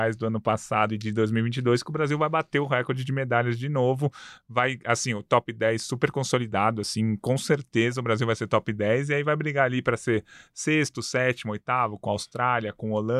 do ano passado e de 2022 que o Brasil vai bater o recorde de medalhas de novo. Vai, assim, o top 10 super consolidado, assim, com certeza o Brasil vai ser top 10 e aí vai brigar ali para ser sexto, sétimo, oitavo com a Austrália, com a